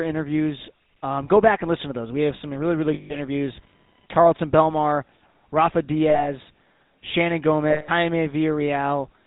interviews, um, go back and listen to those. We have some really, really interviews. Kharlton Belmar, Rafa Diaz, Shannon Gomez, Jaime Villarreal.